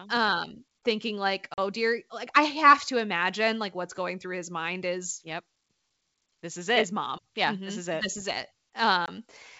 um thinking like oh dear like i have to imagine like what's going through his mind is yep this is it his mom yeah mm-hmm. this is it this is it um